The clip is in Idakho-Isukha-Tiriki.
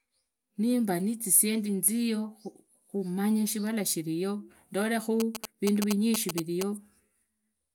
niii- mbaa netsisendi. tsiyuu. khumanya shivala shiliyu ndulakhuu vinduu vinyinji viliyoo